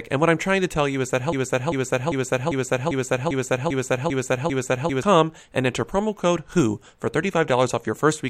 and what I'm trying to tell you is that HelloFresh.com and enter promo code WHO for $35 off your first week